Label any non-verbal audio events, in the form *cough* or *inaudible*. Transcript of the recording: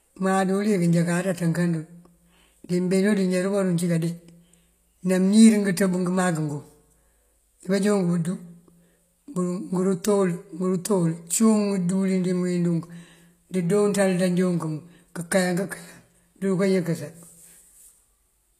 Má dí uliyëk jákáţ ţënkën dël dí mbeno di jarunkarun ací kandee në mënir ngëţëb mak ngun ngí banjook *hesitation* bundu ngur tol, ngur tol. Cíwun díwëlin dí mëwín dunk ndëndoonţal ndajoonk kënkayan këyan ndërunka yënkësa.